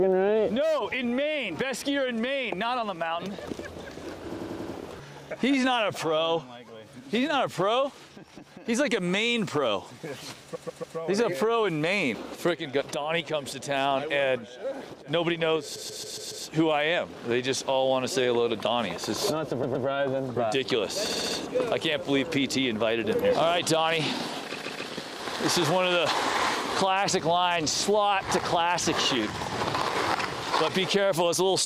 right. No, in Maine, best skier in Maine, not on the mountain. He's not a pro. He's not a pro. He's like a Maine pro. He's a pro in Maine. Freaking Donny comes to town and nobody knows who I am. They just all want to say hello to Donny. It's is not surprising. Ridiculous. I can't believe PT invited him here. All right, Donny. This is one of the classic line, slot to classic chute. But be careful, it's a little